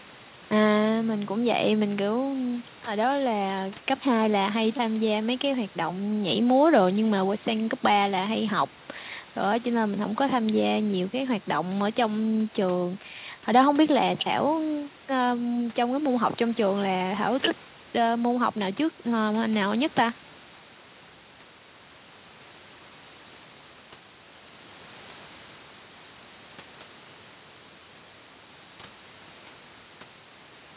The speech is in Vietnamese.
À, mình cũng vậy, mình kiểu hồi đó là cấp 2 là hay tham gia mấy cái hoạt động nhảy múa rồi nhưng mà qua sang cấp 3 là hay học. rồi cho nên mình không có tham gia nhiều cái hoạt động ở trong trường. Hồi đó không biết là Thảo ờ, trong cái môn học trong trường là Thảo thích ờ, môn học nào trước ờ, nào nhất ta?